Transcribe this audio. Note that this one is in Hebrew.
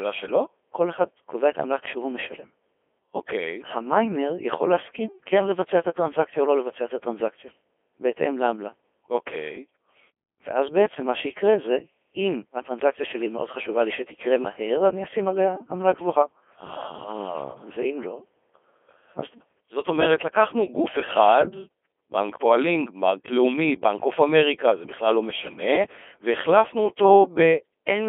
שלו? כל אחד קובע את העמלה כשהוא משלם. אוקיי. המיינר יכול להסכים כן לבצע את הטרנזקציה או לא לבצע את הטרנזקציה, בהתאם לעמלה. אוקיי. ואז בעצם מה שיקרה זה, אם הטרנזקציה שלי מאוד חשובה לי שתקרה מהר, אני אשים עליה עמלה גבוהה. ואם לא, אז לא. זאת אומרת, לקחנו גוף אחד, בנק פועלים, בנק לאומי, בנק אוף אמריקה, זה בכלל לא משנה, והחלפנו אותו ב... אין